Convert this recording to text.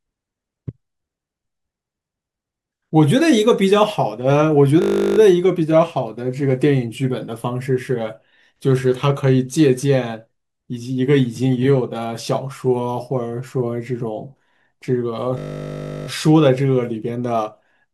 我觉得一个比较好的，我觉得一个比较好的这个电影剧本的方式是，就是它可以借鉴以及一个已经已有的小说，或者说这种这个书的这个里边的